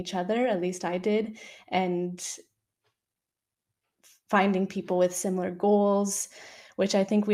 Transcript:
each other, at least I did, and finding people with similar goals, which I think we